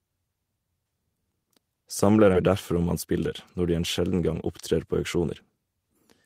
Samlere derfor om hans bilder, når de en sjelden gang opptrer på auksjoner.